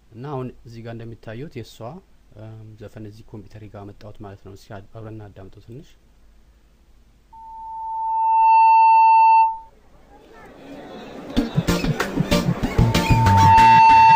እና አሁን እዚህ ጋር እንደሚታዩት የእሷ ዘፈን እዚህ ኮምፒውተር ጋር መጣሁት ማለት ነው። እስኪ አብረና አዳምጠው ትንሽ